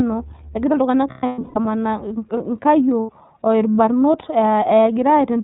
egira iltunganak aandamana, inkayiok orbanot egira, aata